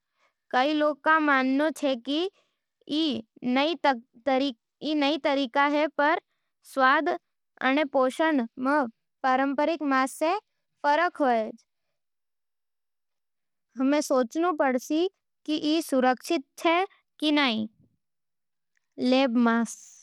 कर रहे। अगर ई स्वाद मं बढ़िया अने सेहत खातिर ठीक होसी, तो खाय लायक हो सके। तूं का ई नकली मांस खाइसी।